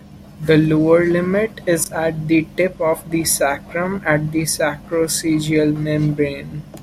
The lower limit is at the tip of the sacrum, at the sacrococcygeal membrane.